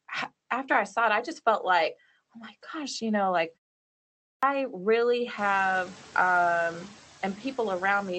after I saw it, I just felt like, oh my gosh, you know, like I really have um and people around me